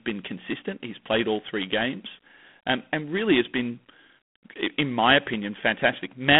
been consistent. He's played all three games, um, and really has been, in my opinion, fantastic. Man